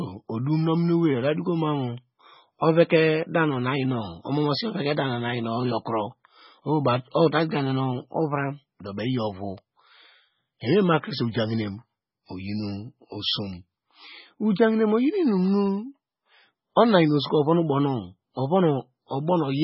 odum nu ekon oso oda dokomamu omomosi oveke danor na yinu oyokoro oho tayene ovram do baw eyeovu, iwin makresi ojahine osom, ojahine oyien inum nu onuyen oso ka ovuno obaw nu ovan obawn